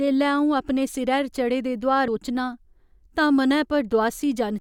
जेल्लै अऊं अपने सिरै'र चढ़े दे दुहार सोचनां तां मनै पर दुआसी जन